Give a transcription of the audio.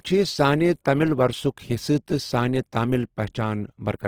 چھِ سانہِ تامِل ورثُک حصہٕ تہٕ سٲنہِ تامِل پہچان بَرقرار